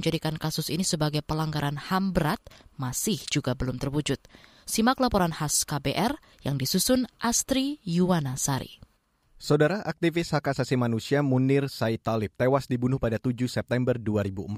menjadikan kasus ini sebagai pelanggaran HAM berat masih juga belum terwujud. Simak laporan khas KBR yang disusun Astri Yuwanasari. Saudara aktivis hak asasi manusia Munir Said Talib tewas dibunuh pada 7 September